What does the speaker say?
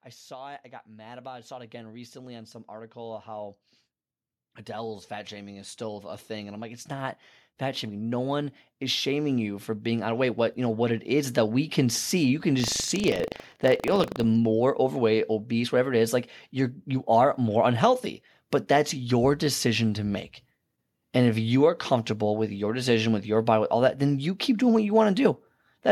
I saw it. I got mad about it. I saw it again recently on some article how Adele's fat shaming is still a thing. And I'm like, it's not fat shaming. No one is shaming you for being out of weight. What, you know, what it is that we can see, you can just see it that, you know, look, the more overweight, obese, whatever it is, like you're, you are more unhealthy, but that's your decision to make. And if you are comfortable with your decision, with your body, with all that, then you keep doing what you want to do.